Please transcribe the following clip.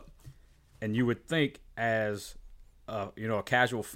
and you would think as a, you know a casual